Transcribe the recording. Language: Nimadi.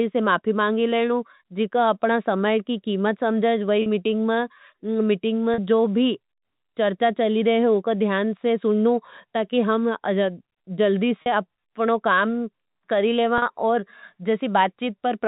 से माफी माँगे लेनू, जिका अपना समय की कीमत समझज़, वही मीटिंग में जो भी चर्चा चली रहे, उको ध्यान से सुनू, ताकि हम जल्दी से अपनो काम करी लेवा। और जैसे बातचीत पर